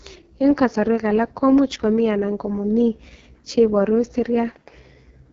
Eng' kasarwek alak ko much komii anan ko mamii che ibaru Siriat